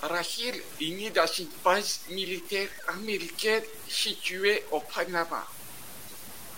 Rachel est née dans une base militaire américaine située au Panama.